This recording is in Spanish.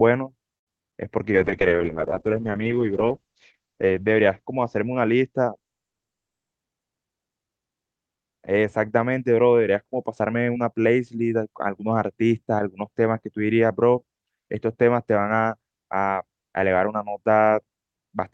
buenos es porque yo te creo y la verdad tú eres mi amigo y bro, eh, deberías como hacerme una lista. eh, exactamente, bro, deberías como pasarme una playlist, al- algunos artistas, algunos temas que tú dirías, bro, estos temas te van a, a, a elevar una nota